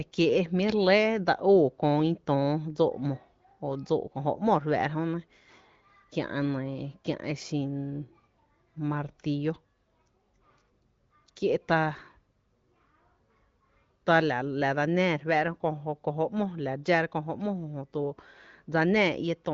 e jmí’ re lɇ e da óó köö ñí töö dsoo’’ ‘mo o dsóó’ kö jo ‘mo re fⱥ’ra jö nɇ kiä’ e nɇɇ e xin martíí kie’ ta la dsa naá kö jö ‘mo la re dxara kö jó ‘mo jö dse náa ñí töó